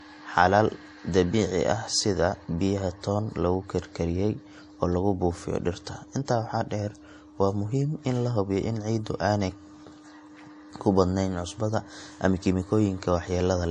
xalal dabiici ah sida biyaha toon lagu karkariyey oo lagu buufiyo dhirta. Intaa waxaa dheer, waa muhiim in la hubiyo in ciiddu aanay ku badnayn cusbada ama kiimikooyinka waxyeellada